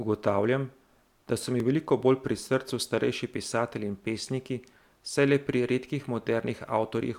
Ugotavljam, da so mi veliko bolj pri srcu starejši pisatelji in pesniki, saj le pri redkih modernih avtorjih